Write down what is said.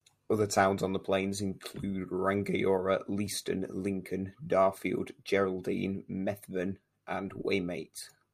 Other towns on the plains include Rangiora, Leeston, Lincoln, Darfield, Geraldine, Methven and Waimate.